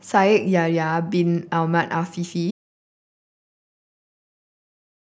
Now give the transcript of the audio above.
Shaikh Yahya Bin Ahmed Afifi